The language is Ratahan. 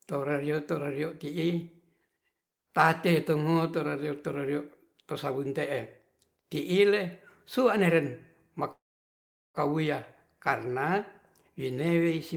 rorario-torario ti'i tatetu torario-torario to sabut te'e ti'i le suwa nerren makauya karna sinewen si